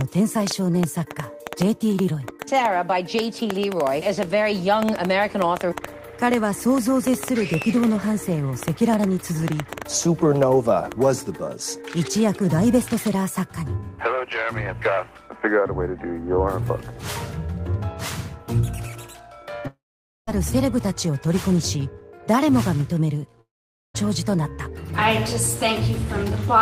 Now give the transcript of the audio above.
の天才少年作家 J.T. リロイ Sarah by J.T. Leroy is a very young American author 彼は想像を絶する激動の半生を赤裸々に綴り Supernova was the buzz 一躍大ベストセラー作家に Hello Jeremy, I've got to figure out a way to do your book るセレブたちを虜にし誰もが認める長寿となった I just thank you from the